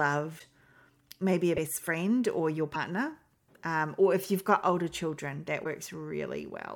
loved, maybe a best friend or your partner, um, or if you've got older children, that works really well.